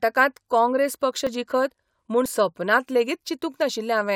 काँग्रेस पक्ष जिखत म्हूण सपनांत लेगीत चिंतूक नाशिल्लें हांवें.